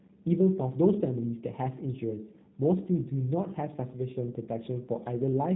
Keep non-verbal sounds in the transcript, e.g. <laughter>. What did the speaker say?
even for <noise> those families that have insurance most still do not have sufficient protection for either life